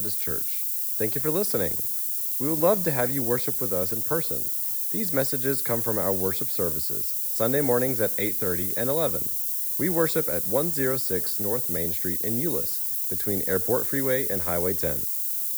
Methodist Church. Thank you for listening. We would love to have you worship with us in person. These messages come from our worship services, Sunday mornings at 8:30 and 11. We worship at 106 North Main Street in Euless, between Airport Freeway and Highway 10.